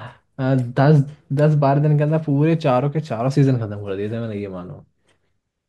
अ, दस दस बारह दिन के अंदर पूरे चारों के चारों सीजन खत्म कर दिए थे मैंने ये मानो